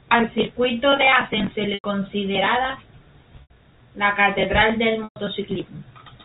Al Circuito de Assen se le considerada "La Catedral del Motociclismo".